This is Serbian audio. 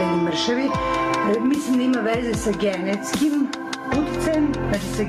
ili mršavi. Mislim da ima veze sa genetskim uticajem, znači sa